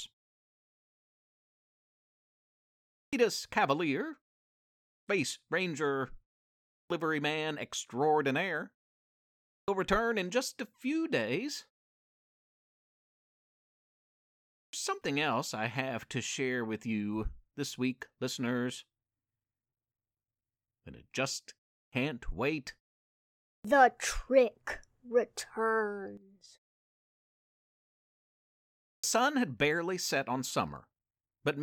Cletus Cavalier, Space Ranger, Delivery Man Extraordinaire, will return in just a few days. There's something else I have to share with you this week, listeners. And it just can't wait. The trick returns. sun had barely set on summer, but